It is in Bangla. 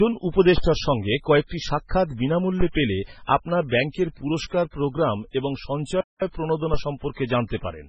উপদেষ্টার সঙ্গে কয়েকটি সাক্ষাৎ বিনামূল্যে পেলে, আপনার ব্যাঙ্কের পুরস্কার প্রোগ্রাম এবং সঞ্চয় প্রণোদনা সম্পর্কে জানতে পারেন।